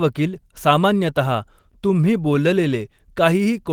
वकील सामान्यतः तुम्ही बोललेले काहीही